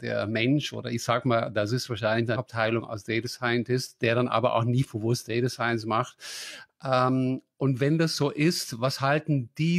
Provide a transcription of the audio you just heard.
der Mensch oder ich sag mal, das ist wahrscheinlich dann Fachabteilung als Data Scientist, der dann aber auch nie bewusst Data Science macht. Ähm, und wenn das so ist, was halten